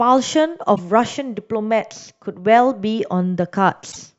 expulsion of Russian diplomats could well be on the cards